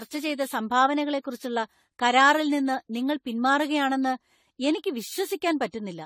ചർച്ച ചെയ്ത സംഭാവനകളെക്കുറിച്ചുള്ള കരാറിൽ നിന്ന് നിങ്ങൾ പിന്മാറുകയാണെന്ന് എനിക്ക് വിശ്വസിക്കാൻ പറ്റുന്നില്ല.